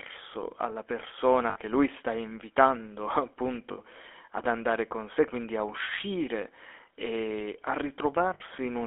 avverso alla persona che lui sta invitando appunto ad andare con sé, quindi a uscire e a ritrovarsi in una